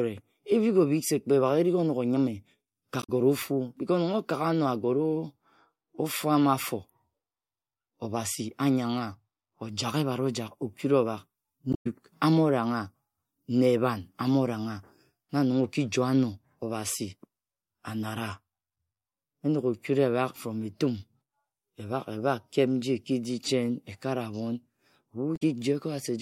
Ebhik-obhik se kpe bagherik onog onyime. kagagore ofu because nong okaya amo agora ofu ama-afo, Obasi anyangha ojat ebhat ojak, okura obhak, amorangha, nne-ebham amorangha. Na nong okijoe ano Obasi anara. Enog ekura ebhak from etum, ebhak ebhakep nji eki-di chen, ekare abhon. Ekhu ekiji ekobhasi eja,